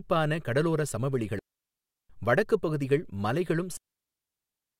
செழிப்பான கடலோர சமவெளிகளாகவும், வடக்குப் பகுதிகள் மலைகளும் கலந்தவாறும்